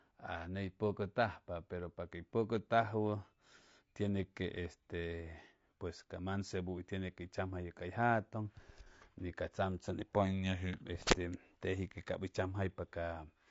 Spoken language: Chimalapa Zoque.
aj ney pʉcʉtajpa pero paquey pʉcʉtajwʉ tiene que este pues ca mansebu tiene que tzamjayʉ cay jatʉŋ ni ca tzamtzʉne pʉñʉji este teji que cap hʉy tzamjaypa ca